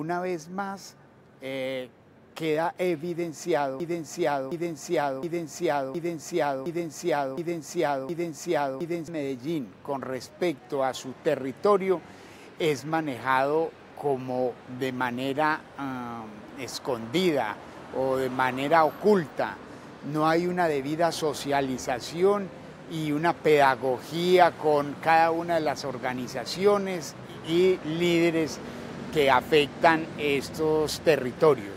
una vez más eh, queda evidenciado Medellín con respecto a su territorio es manejado como de manera ah, escondida, o de manera oculta. No hay una debida socialización y una pedagogía con cada una de las organizaciones y líderes que afectan estos territorios.